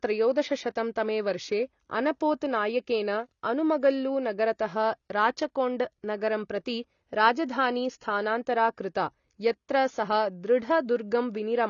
त्रयोदशशतं तमे वर्षे अनपोत नायकेन अनुमगल्लु नगरतः राचकोण्ड नगरं प्रति राजधानी स्थानान्तरा कृता, यत्र सः दृढ दुर्गं विनिरमात्।